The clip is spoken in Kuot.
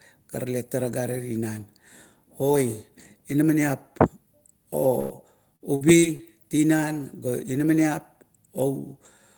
ga tale tara gare tinan. Oi inamaniap oubi tana, inamaniap o,